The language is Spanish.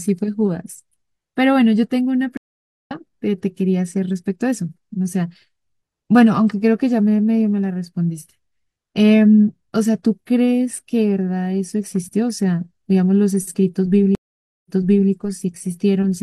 sí fue Judas. Pero bueno, yo tengo una pregunta que te quería hacer respecto a eso. O sea, bueno, aunque creo que ya me medio me la respondiste. Em, o sea, ¿tú crees que de verdad eso existió? O sea, digamos, los escritos bíblicos si existieron, si